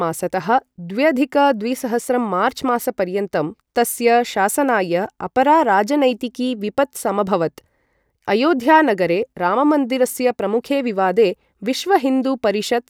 मासतः द्व्यधिक द्विसहस्रं मार्च् मासपर्यन्तं तस्य शासनाय अपरा राजनैतिकी विपत् समभवत्, अयोध्या नगरे राममन्दिरस्य प्रमुखे विवादे विश्व हिन्दु परिषत्